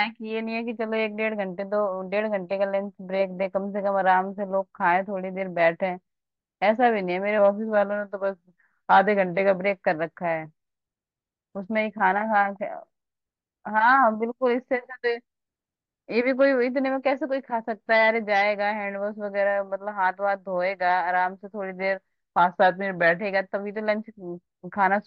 है कि ये नहीं है कि चलो एक डेढ़ घंटे तो डेढ़ घंटे का लंच ब्रेक दे कम से कम आराम से लोग खाएं थोड़ी देर बैठे ऐसा भी नहीं है मेरे ऑफिस वालों ने तो बस आधे घंटे का ब्रेक कर रखा है उसमें ही खाना खा के हाँ बिल्कुल इससे अच्छा तो ये ये भी कोई इतने में कैसे कोई खा सकता है यार ये जाएगा हैंड वॉश वगैरह मतलब हाथ वाथ धोएगा आराम से थोड़ी देर पाँच सात मिनट बैठेगा तभी तो लंच खाना